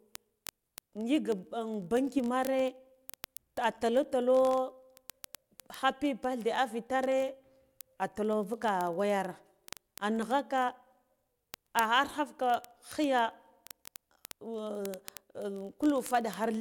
ngik banki mare a talotalo happy birthdhe avitare a talo invuka y wayar anighaka a arkafka ghiya kul wufaɗe har